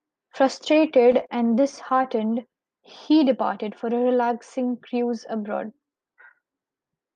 Frustrated and disheartened, he departed for a relaxing cruise abroad.